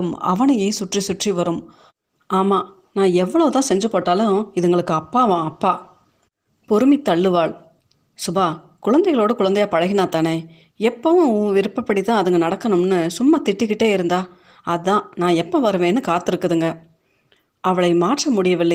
அவனையே சுற்றி சுற்றி வரும் ஆமாம் நான் எவ்வளோ தான் செஞ்சு போட்டாலும் இதுங்களுக்கு அப்பாவான் அப்பா பொறுமி தள்ளுவாள் சுபா குழந்தைகளோட குழந்தையா பழகினா தானே எப்பவும் உன் விருப்பப்படி தான் அதுங்க நடக்கணும்னு சும்மா திட்டிக்கிட்டே இருந்தா அதான் நான் எப்போ வருவேன்னு காத்திருக்குதுங்க அவளை மாற்ற முடியவில்லை